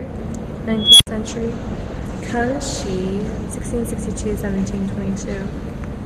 19th century. Kangxi, 1662-1722.